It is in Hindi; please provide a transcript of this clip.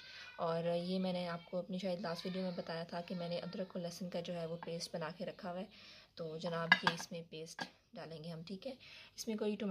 और ये मैंने आपको अपनी शायद लास्ट वीडियो में बताया था कि मैंने अदरक और लहसुन का जो है वो पेस्ट बना के रखा हुआ है तो जनाब ये इसमें पेस्ट डालेंगे हम ठीक है इसमें कोई